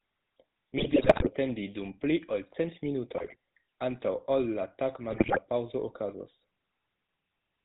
Mi devas atendi dum pli ol cent minutoj antaŭ ol la tagmanĝa paŭzo okazos.